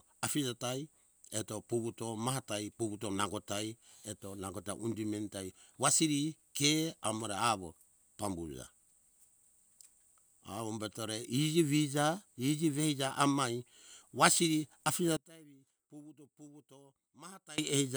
afije tai eto puvuto mahata ipuvuto nangota hi eto nangota undi meni tai wasiri ke amore avo pambuza awo umbatore iji veiza iji veija amai wasiri afije tevi puvuto - puvuto mahata eiza